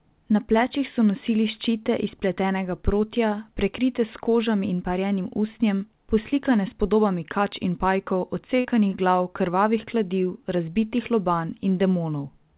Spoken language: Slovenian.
Na plečih so nosili ščite iz pletenega protja, prekrite s kožami in parjenim usnjem, poslikane s podobami kač in pajkov, odsekanih glav, krvavih kladiv, razbitih lobanj in demonov.